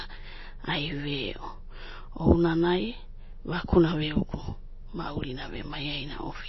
ai ve'o. Ounanai vakuna ve'ogu maurina vemaiaina ovinai